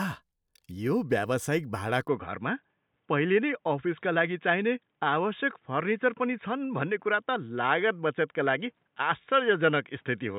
वाह! यो व्यावसायिक भाडाको घरमा पहिले नै अफिसका लागि चाहिने आवश्यक फर्निचर पनि छन् भन्ने कुरा त लागत बचतका लागि आश्चर्यजनक स्थिति